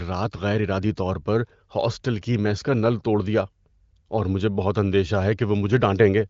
رات غیر ارادی طور پر ہاسٹل کی میس کا نل توڑ دیا اور مجھے بہت اندیشہ ہے کہ وہ مجھے ڈانٹیں گے۔